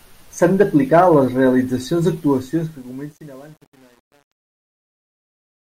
s'han d'aplicar a la realització d'actuacions que comencin abans de finalitzar l'any dos mil setze.